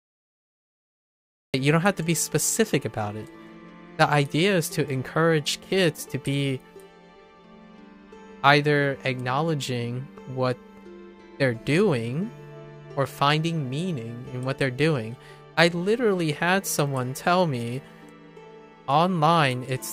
Like, you don't have to be specific about it. The idea is to encourage kids to be either acknowledging what they're doing or finding meaning in what they're doing. I literally had someone tell me online, it's